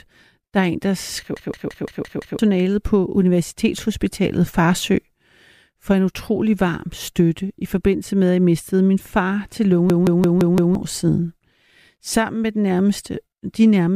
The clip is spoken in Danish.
der er en, der skriver personalet på Universitetshospitalet Farsø for en utrolig varm støtte i forbindelse med, at jeg mistede min far til lungekræft år siden. Sammen med den nærmeste, de nærmeste